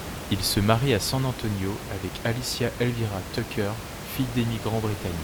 Il se marie à San Antonio avec Alicia Elvira Tucker, fille d’émigrants britanniques.